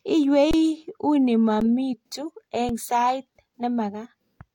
iywei uni momaitu eng' sait ne mekat